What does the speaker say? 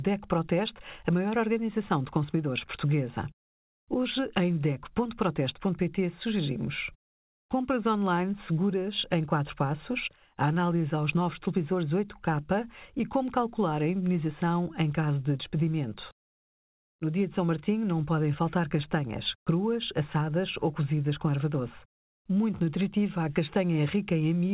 DEC Proteste, a maior organização de consumidores portuguesa. Hoje, em DEC.proteste.pt, sugerimos compras online seguras em quatro passos, a análise aos novos televisores 8K e como calcular a indemnização em caso de despedimento. No dia de São Martinho não podem faltar castanhas, cruas, assadas ou cozidas com erva doce. Muito nutritiva, a castanha é rica em amido